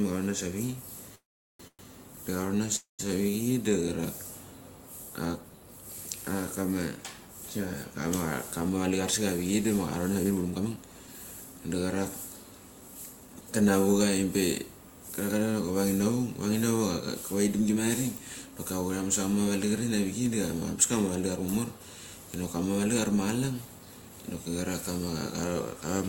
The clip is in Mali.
ma ka chonanas avichal da kerak, achek achek qkama kisina kamu ama kamu avalechar secha avichei dama ka chonagi da puchem ga mek do kerak kenga vega ibe, kerak ka chia ka vang i navuk va kevendemgi marik, doki ava ramasaga kamu ava lecherini avichei da ama ambas kamu ava leacher mamor. Dok kamu ava lecher machalak, doki karak kava